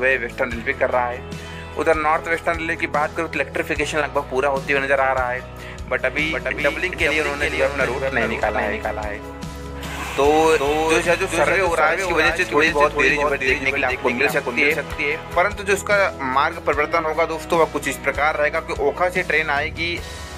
है western railway कर रहा है उधर नॉर्थ वेस्टर्न रेलवे की बात करूँ तो इलेक्ट्रिफिकेशन लगभग पूरा होती हुई नज़र आ रहा है बट अभी डबलिंग के लिए उन्होंने जो है अपना रूट नहीं निकाला है तो जो जो सर्वे हो रहा है इसकी वजह से थोड़ी बहुत देरी जो है देखने के लिए आपको मिल सकती है परंतु जो इसका मार्ग परिवर्तन होगा दोस्तों वह कुछ इस प्रकार रहेगा कि ओखा से ट्रेन आएगी